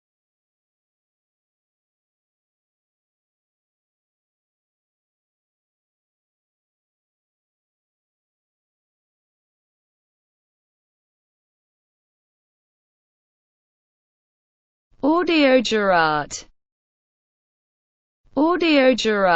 Audio Gerard Audio Gerard